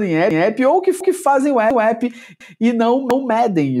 em app ou que fazem o app e não medem